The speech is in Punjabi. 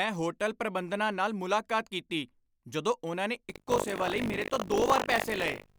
ਹੋਟਲ ਪ੍ਰਬੰਧਨਾਂ ਨਾਲ ਮੁਲਾਕਾਤ ਕੀਤੀ ਜਦੋਂ ਉਨ੍ਹਾਂ ਨੇ ਇੱਕੋ ਸੇਵਾ ਲਈ ਮੇਰੇ ਤੋਂ ਦੋ ਵਾਰ ਪੈਸੇ ਲਏ।